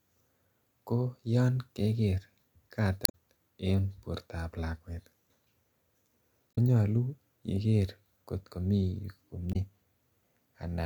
ko yo keker katesak eng borto ap lakwet konyolu igere kotkomii komie anan